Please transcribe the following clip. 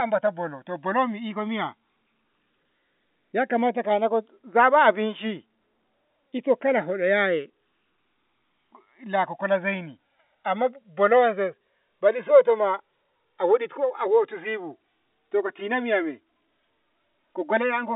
anbota bolo, bolo wammi iko miya? yakamata kanako zaba abinshi ito kala hodo yaye ko lako kola zaini amma bolo wanse baɗi sotoma a hoditko ahotusibu toko tina miya me? ko gola 'yanko